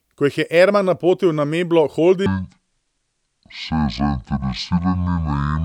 Ko jih je Erman napotil na Meblo Holding, se zainteresirani